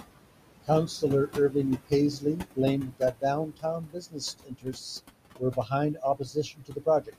Councillor Irving Paisley blamed that downtown business interests were behind opposition to the project.